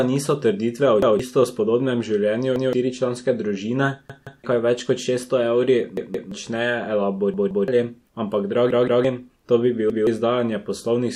niso trditve o čisto spodobnem življenju štiričlanske družine z nekaj več kot šeststo evri natančneje elaborirali, ampak, dragi moji, to bi bilo izdajanje poslovnih